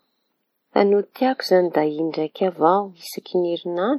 fa ny tiako izañy da in-draika avao isaky ny herinandro